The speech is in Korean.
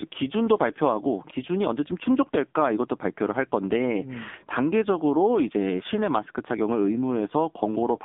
기준도 발표하고 기준이 언제쯤 충족될까 이것도 발표를 할 건데 음. 단계적으로 이제 실내 마스크 착용을 의무에서 권고로